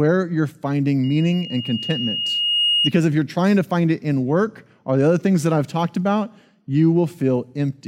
where you're finding meaning and contentment. Because if you're trying to find it in work or the other things that I've talked about, you will feel empty.